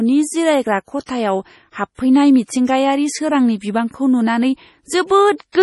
न'नि जिरायग्रा खथायाव हाबफैनाय मिथिंगायारि सोरांनि बिबांखौ नुनानै जोबोद